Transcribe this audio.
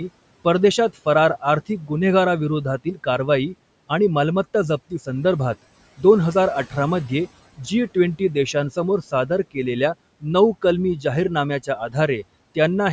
परदेशात फरार आर्थिक गुन्हेगाराविरोधातील कारवाई आणि मालमत्ता जप्ती संदर्भात दोन हजार अठरा मध्ये जी वीस देशांसमोर सादर केलेल्या ऩऊ कलमी जाहीरनाम्याच्या आधारे त्यांना